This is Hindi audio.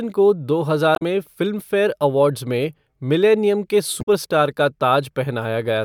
को दो हजार में फ़िल्मफ़ेयर अवार्ड्स में मिलेनियम के सुपरस्टार का ताज पहनाया गया